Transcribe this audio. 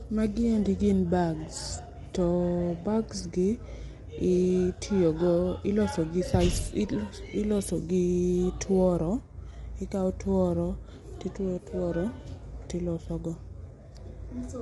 Magi endi gin bags to bags gi itiyogo, ilosogi ,losogi gi sisal, ilosogi gi tuoro. Ikawo tuoro tituoyo tuoro tilosogi.